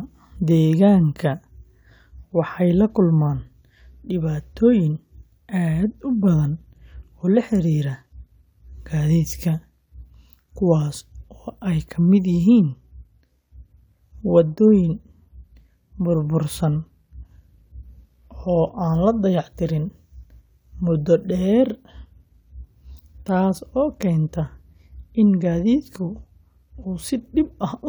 deegaanka waxay la kulmaan dhibaatooyin aad u badan oo la xiriira gaadiidka, kuwaasoo ay ka mid yihiin waddooyin burbursan oo aan la dayactirin muddo dheer, taasoo keenta in gaadiidku uu si dhib ah